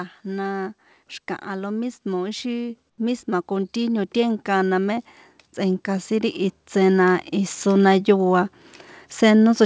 nda̱jna xi̱kaha lo mísmo̱ ixi misma con ti ñotínka na mé tsꞌe̱nka sin ri itsen na iso jnayoa senó